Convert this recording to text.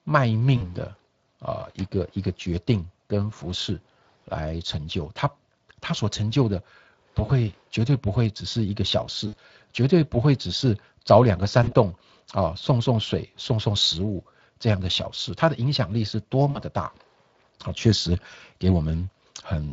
卖命的啊，一个一个决定跟服饰来成就他，他所成就的不会，绝对不会只是一个小事，绝对不会只是找两个山洞。啊，送送水，送送食物这样的小事，它的影响力是多么的大！啊，确实给我们很